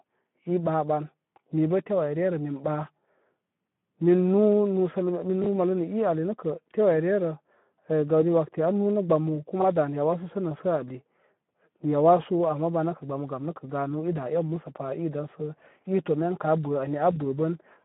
ɓaɓan mibə tew ay rerə min ɓa. Min nu nusəl mi nunə i ay nəkə tiw ay rerə e gawni wakati alunə gbəmu kuma wakati alunə gbəmu kuma a danə wase tənən tə ani yawasu ama bankə gbəmu gam nəkə ganu ida en məsəpa i daŋsə i tome ənkəabə ani abəbən